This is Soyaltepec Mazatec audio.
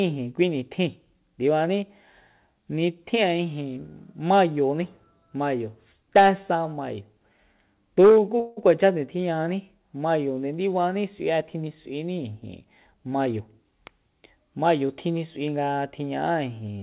ijin kui nitjin ndibani nitjin'e ijin mayoni mayo te sa mayo tuku kuacha nde tjiña'ani mayonde ndibani s'ui'e tjinis'uini ijin mayo- mayo tjinis'ui nga tjiña'a